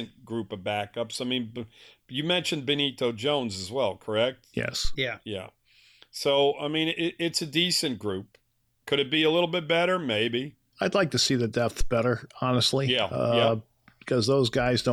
group of backups. I mean, b- you mentioned Benito Jones as well, correct? Yes. Yeah. Yeah. So, I mean, it, it's a decent group. Could it be a little bit better? Maybe. I'd like to see the depth better, honestly. Yeah. Uh, yeah because those guys don't